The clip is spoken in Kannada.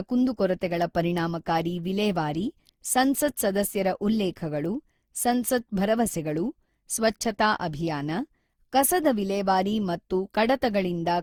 ಕುಂದುಕೊರತೆಗಳ ಪರಿಣಾಮಕಾರಿ ವಿಲೇವಾರಿ, ಸಂಸತ್ ಸದಸ್ಯರ ಉಲ್ಲೇಖಗಳು, ಸಂಸತ್ ಭರವಸೆಗಳು, ಸ್ವಚ್ಛತಾ ಅಭಿಯಾನ, ಕಸದ ವಿಲೇವಾರಿ ಮತ್ತು ಕಡತಗಳಿಂದ